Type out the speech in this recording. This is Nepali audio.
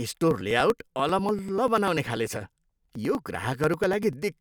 स्टोर लेआउट अलमल्ल बनाउने खाले छ। यो ग्राहकहरूका लागि